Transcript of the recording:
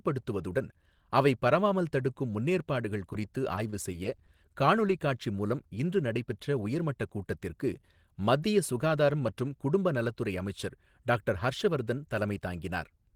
கட்டுப்படுத்துவதுடன், அவை பரவாமல் தடுக்கும் முன்னேற்பாடுகள் குறித்து ஆய்வு செய்ய காணொலி காட்சி மூலம் இன்று நடைபெற்ற உயர்மட்டக் கூட்டத்திற்கு மத்திய சுகாதாரம் மற்றும் குடும்ப நலத்துறை அமைச்சர் டாக்டர் ஹர்ஷவர்தன் தலைமை தாங்கினார்.